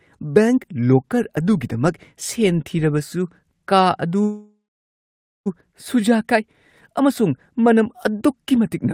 bank locker ꯑꯗꯨꯒꯤꯗꯃꯛ ꯁꯦꯟ ꯊꯤꯔꯕꯁꯨ, ꯀꯥ ꯑꯗꯨ ꯁꯨꯖꯥ ꯀꯥꯏ ꯑꯃꯁꯨꯡ ꯃꯅꯝ ꯑꯗꯨꯛꯀꯤ ꯃꯇꯤꯛ